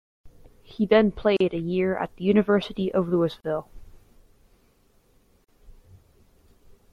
He then played a year at the University of Louisville.